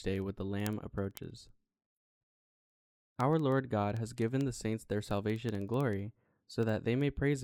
day with the Lamb approaches. Our Lord God has given the saints their salvation and glory, so that they may praise